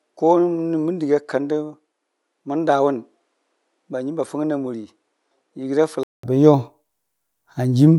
nanʊ mən dəgiiya kan də mən daawʊn bahanjiimba fʊngngən a murii yəgiira fəla bən yo n'hanjiim